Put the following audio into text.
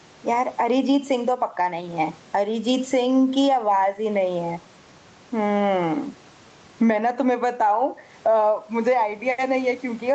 यार अरिजीत सिंह तो पक्का नहीं है अरिजीत सिंह की आवाज ही नहीं है हम्म मैं ना तुम्हें बताऊं अ, मुझे आइडिया नहीं है क्योंकि